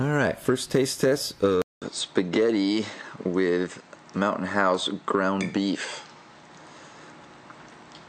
all right, first taste test of spaghetti with Mountain House ground beef.